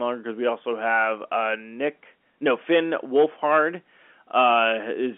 longer because we also have uh, Nick, no Finn Wolfhard uh, is